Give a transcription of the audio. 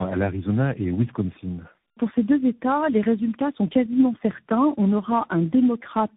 à l'Arizona et Wisconsin. Pour ces deux États, les résultats sont quasiment certains. On aura un démocrate